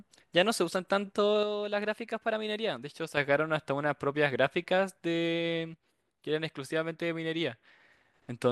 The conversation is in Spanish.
Ya no se usan tanto las gráficas para minería. De hecho, sacaron hasta unas propias gráficas de... que eran exclusivamente de minería.